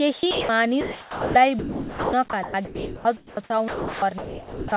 केही मानिसहरूलाई बुझाउनका लागि घचघच्याउनु पर्ने हुन्छ